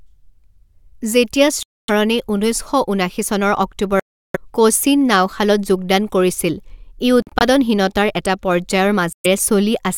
যেতিয়া শ্ৰীধৰণে ঊনৈছ শ ঊনাশী চনৰ অক্টোবৰত কোচিন নাওশালত যোগদান কৰিছিল, ই উৎপাদনহীনতাৰ এটা পৰ্য্যায়ৰ মাজেৰে চলি